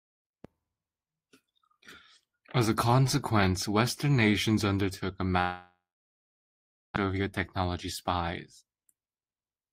As a consequence, Western nations undertook a mass Soviet technology spies.